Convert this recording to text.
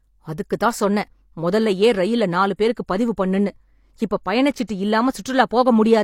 அதுக்கு தான் சொன்னேன், முதல்லயே ரயில்ல நாலு பேருக்கு பதிவு பண்ணுனு. இப்ப பயணச்சீட்டு இல்லாம சுற்றுலா போக முடியாது.